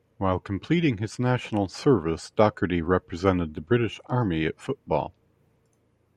While completing his National service, Docherty represented the British Army at football.